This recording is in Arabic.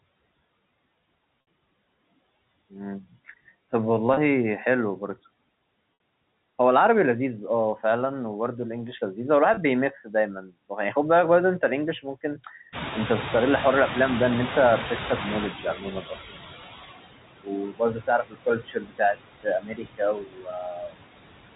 مم. طب والله حلو برضه هو العربي لذيذ اه فعلا وبرضه الانجليش لذيذة والواحد بيميكس دايما يعني خد بالك برضه انت الانجليش ممكن انت بتستغل حوار الافلام ده ان انت بتكسب نوليدج عموما اصلا وبرضه تعرف الكالتشر بتاعت امريكا و آه،